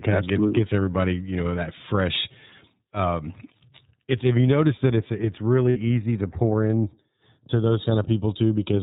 kind of gets, gets everybody, you know, that fresh, um, it's, if you notice that it's, it's really easy to pour in to those kind of people too, because